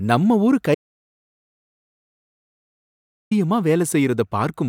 நம்ம ஊர் துல்லியமா வேலசெய்யறத பார்க்கும்போது